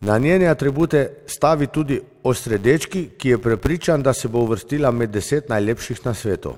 Na njene atribute stavi tudi Osredečki, ki je prepričan, da se bo uvrstila med deset najlepših na svetu.